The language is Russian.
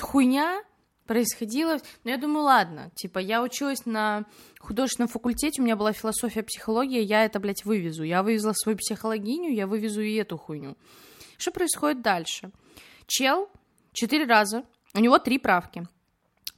хуйня происходила, Но ну, я думаю, ладно, типа я училась на художественном факультете, у меня была философия психология, я это, блядь, вывезу. Я вывезла свою психологиню, я вывезу и эту хуйню. Что происходит дальше? Чел четыре раза, у него три правки,